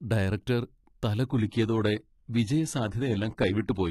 Director തല കുലുക്കിയതോടെ വിജയസാധ്യതയെല്ലാം കൈവിട്ടുപോയി.